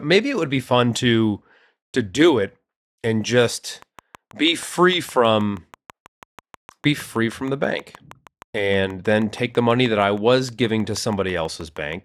maybe it would be fun to to do it and just be free from be free from the bank and then take the money that I was giving to somebody else's bank